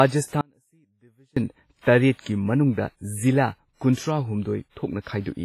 ꯔꯥꯖꯁꯊꯥꯟ ꯇꯔꯦꯠ ꯀꯤ ꯃꯅꯨꯡꯗ ꯖꯤꯂꯥ ꯀꯨꯟꯊ꯭ꯔꯥ ꯍꯨꯝꯗꯣꯏ ꯊꯣꯛꯅ ꯈꯥꯏꯗꯣꯛꯏ꯫